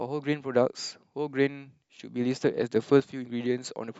for wholegrain products whole grain should be listed as the first few ingredients on the